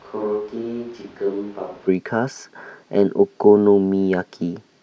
Korokke Chicken Paprikas and Okonomiyaki